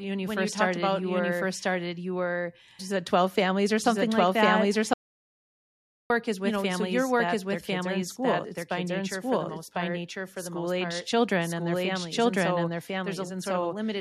when you talked about when you first started, you were, you said 12 families or something like that work is with families that their kids are in school. It's by nature, for the most part, school age children and their families. And so there's a sort of a limited